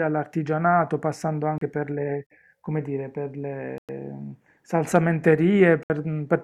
all'artigianato, passando anche per le come dire, per le mh, salsamenterie, per, mh, per